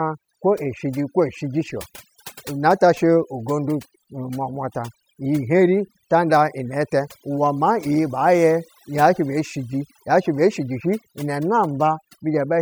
an ko eshigi ko eshigi ko eshigio nu ata shɛ ugonna muamuata ui heri ta nda ine te uda ma iyi ba ye ye ya she be shiji yashe be shiji ine namba bizhe be